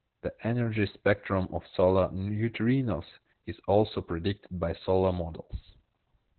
The energy spectrum of solar neutrinos is also predicted by solar models.